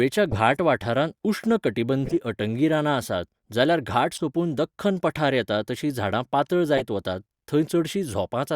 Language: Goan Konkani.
घाट वाठारांत उश्णकटिबंधी अटंगीं रानां आसात, जाल्यार घाट सोंपून दख्खन पठार येता तशीं झाडां पातळ जायत वतात, थंय चडशीं झोपांच